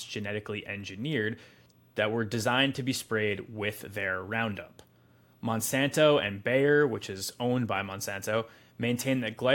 genetically engineered that were designed to be sprayed with their Roundup. Monsanto and Bayer, which is owned by Monsanto, maintain that